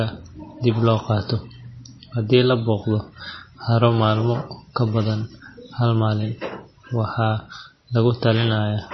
dib loo qaato. Haddii la booqdo haro maalmo ka badan hal maalin, waxaa lagu talinayaa